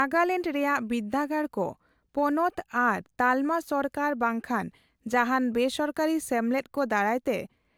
ᱱᱟᱜᱟᱞᱮᱸᱱᱰ ᱨᱮᱭᱟᱜ ᱵᱤᱨᱫᱟᱹᱜᱟᱲ ᱠᱚ ᱯᱚᱱᱚᱛ ᱟᱨ ᱛᱟᱞᱢᱟ ᱥᱚᱨᱠᱟᱨ ᱵᱟᱝᱠᱷᱟᱱ ᱡᱟᱦᱟᱱ ᱵᱮᱥᱚᱨᱠᱟᱹᱨᱤ ᱥᱮᱢᱞᱮᱫ ᱠᱚ ᱫᱟᱨᱟᱭᱛᱮ